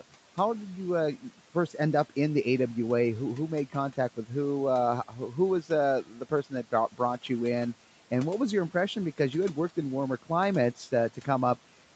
how did you uh, first end up in the AWA? Who, who made contact with who? Uh, who was uh, the person that brought, brought you in? And what was your impression? Because you had worked in warmer climates uh, to come up